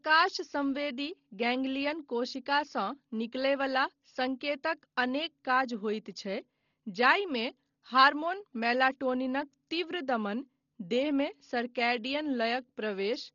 प्रकाश संवेदी गैंग्लियन कोशिकासँ निकलय वला संकेतक अनेक काज होइत छै जाहिमे हार्मोन मेलाटोनिनक तीव्र दमन, देहमे सर्कैडियन लयक प्रवेश